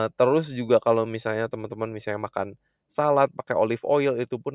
terus juga kalau misalnya teman-teman misalnya makan salad pakai olive oil itu pun